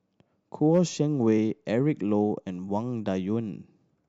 Kouo Shang Wei Eric Low and Wang Dayuan